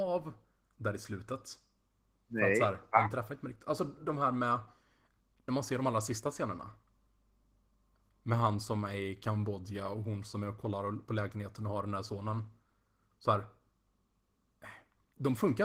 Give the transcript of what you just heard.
av där i slutet. Nej. att så här, han träffar inte riktigt. Alltså de här med, när man ser de allra sista scenerna. Med han som är i Kambodja och hon som är och kollar på lägenheten och har den där sonen. Så här. De funkar